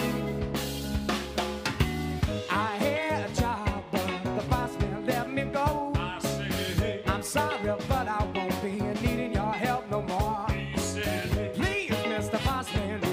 I'm sorry, but I won't be needing your help no more. Please, Mr. Bossman,